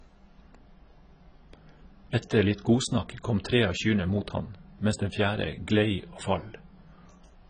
Etter litt godsnakk kom tre av kyrne mot han, mens den fjerde glei og fall.